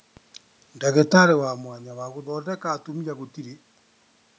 Ndagĩtarĩ wa mwanya wa guthondeka atumia gũtirĩ